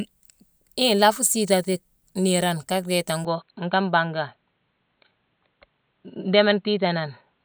antere-hiin nlaa fuu siitati niirane ka réétan go nkaa mbanga ndéémane tiitaanane,